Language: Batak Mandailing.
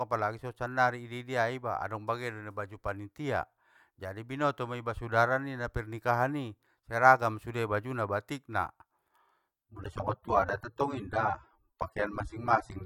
apalagi songon sannari idiadia iba, adong bagen do na baju panitia. Jadi binoto maiba sudara ninna pernikahani, seragam sude bajuna batikna, mula songgon tuadat attong inda, pakean masing masing